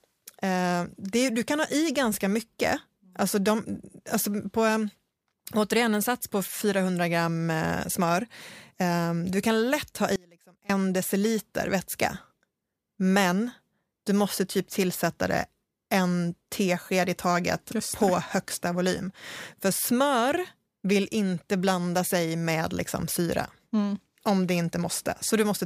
eh, det, du kan ha i ganska mycket, alltså, de, alltså på Återigen en sats på 400 gram eh, smör. Eh, du kan lätt ha i en deciliter vätska, men du måste typ tillsätta det en tesked i taget på högsta volym. För smör vill inte blanda sig med liksom syra. Mm om det inte måste. Så du måste